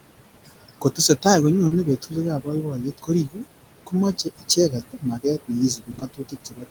Kotesetai konyonei betushek ab boiboyet koriku komeche icheket maket nekisubi ngatutik chebo